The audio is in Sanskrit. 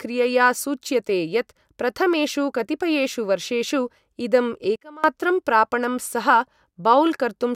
क्रियया सूच्यते यत् प्रथमेषु कतिपयेषु वर्षेषु, इदम् एकमात्रं प्रापणं सः बौल् कर्तुं